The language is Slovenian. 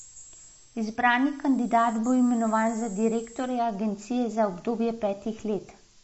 Izbrani kandidat bo imenovan za direktorja agencije za obdobje petih let.